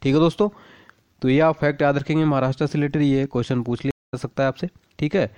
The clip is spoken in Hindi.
है दोस्तों तो ये आप फैक्ट याद रखेंगे महाराष्ट्र से रिलेटेड ये क्वेश्चन पूछ लिया सकता है आपसे ठीक है